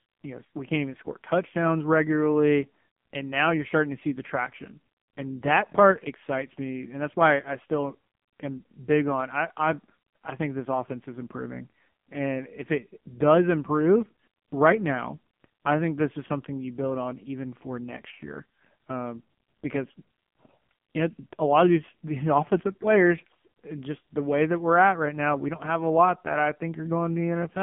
You know, we can't even score touchdowns regularly, and now you're starting to see the traction, and that part excites me, and that's why I still am big on. I I I think this offense is improving. And if it does improve right now, I think this is something you build on even for next year. Um, because you know, a lot of these these offensive players, just the way that we're at right now, we don't have a lot that I think are going to the NFL